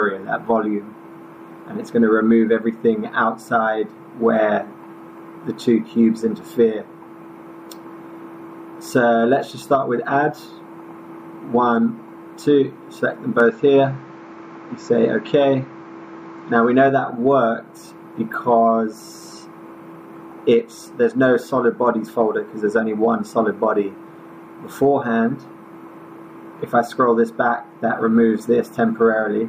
area, that volume, and it's going to remove everything outside where the two cubes interfere. So let's just start with add. One, two, select them both here. You say OK. Now we know that worked because it's there's no solid bodies folder because there's only one solid body beforehand. If I scroll this back, that removes this temporarily,